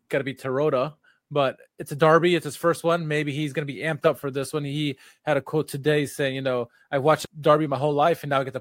got to be Terodde but it's a derby. It's his first one. Maybe he's going to be amped up for this one. He had a quote today saying, you know, I watched derby my whole life and now I get to